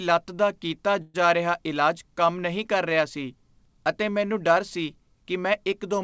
ਲੱਤ ਦਾ ਕੀਤਾ ਜਾ ਰਿਹਾ ਇਲਾਜ ਕੰਮ ਨਹੀਂ ਕਰ ਰਿਹਾ ਸੀ ਅਤੇ ਮੈਨੂੰ ਡਰ ਸੀ ਕੀ ਮੈਂ ਇੱਕ ਦੋ